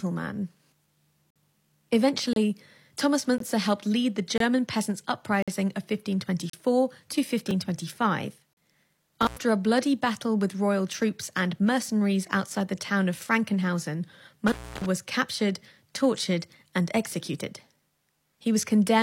gentleman? Eventually, Thomas Müntzer helped lead the German peasants' uprising of 1524 to 1525. After a bloody battle with royal troops and mercenaries outside the town of Frankenhausen, was captured, tortured, and executed. He was condemned